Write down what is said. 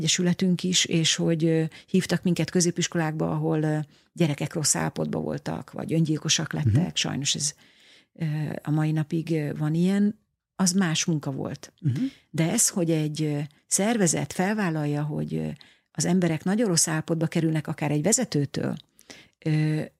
egyesületünk is, és hogy hívtak minket középiskolákba, ahol gyerekek rossz állapotban voltak, vagy öngyilkosak lettek, uh-huh. sajnos ez a mai napig van ilyen, az más munka volt. Uh-huh. De ez, hogy egy szervezet felvállalja, hogy az emberek nagyon rossz állapotba kerülnek, akár egy vezetőtől,